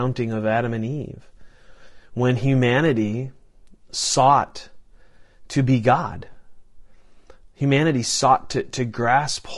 recounting of Adam and Eve, when humanity sought to be God. Humanity sought to, to grasp